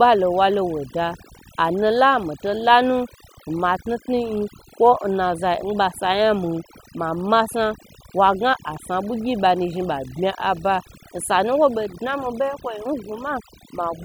wobalo walo woda a nula mi to lanu n maknuknu yi ko n na zai n basanyi mi masna wagna asnabugye nu zhni babme ba osanu woba dnami bei yi konu n gwuma mabwa